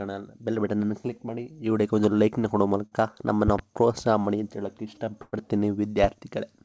ಕಣ bell ಬಟನನ್ನು click ಮಾಡಿ ಈ ವಿಡಿಯೋಕ್ಕೆ ಒಂದು ಲೈಕ್ನ ಕೊಡೋ ಮೂಲಕ ನಮ್ಮನ್ನು ಪ್ರೋತ್ಸಾಹ ಮಾಡಿ ಅಂತ ಹೇಳೋಕ್ಕೆ ಇಷ್ಟಪಡ್ತೀನಿ ವಿದ್ಯಾರ್ಥಿಗಳೇ